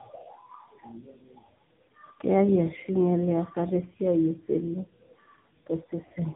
kiar ashu inyial eyasata esiai oseli tosesen.